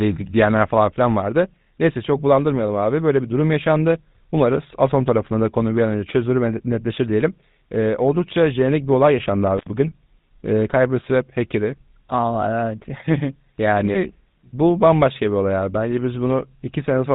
dedi, hmm. diyenler falan filan vardı. Neyse çok bulandırmayalım abi. Böyle bir durum yaşandı. Umarız Atom tarafında da konu bir an önce çözülür ve netleşir diyelim. Ee, oldukça jenerik bir olay yaşandı abi bugün. Ee, Kyber Swap hackeri. Aa evet. yani bu bambaşka bir olay abi. Bence biz bunu iki sene sonra